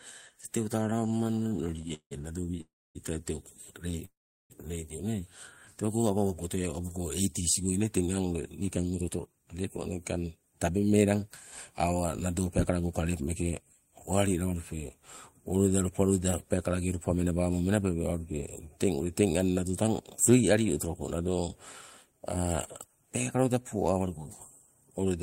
teu talawamma onoli noliai tee teu reidio nee. Tewago awa owago tee awogo eighties goi nee teng aang ule niikang oto oto lepo niikang tabeng melang, awa nado peekala go ka lepo meeke walialawalupe, o loida lopa loida peekala lopa age menabamo menababialupe, teng ule teng aang ule nado tang fri alili otoloko nado peekala loida poawaluko, o loida